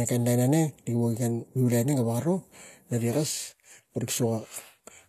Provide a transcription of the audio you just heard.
kari lain auneng wo neng kari vivilai gaveko ro. Neri kes suka